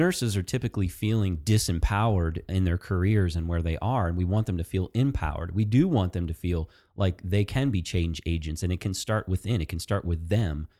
nurses are typically feeling disempowered in their careers and where they are, and we want them to feel empowered. We do want them to feel like they can be change agents, and it can start within. It can start with them,